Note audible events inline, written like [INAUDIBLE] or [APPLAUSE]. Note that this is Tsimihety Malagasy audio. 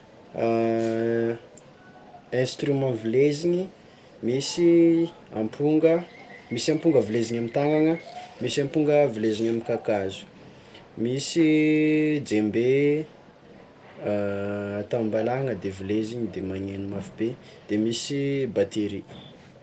[HESITATION] Instrument vileziny misy amponga, misy amponga vileziny amy tagnagna, misy amponga vileziny amy kakazo, miy dzembe, [HESITATION] atao ambalahagna de vilezina de magnegno mafibe de misy batery.